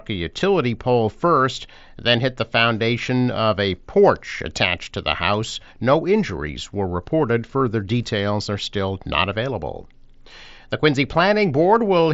a utility pole first, then hit the foundation of a porch attached to the house. No injuries were reported. Further details are still not available. The Quincy Planning Board will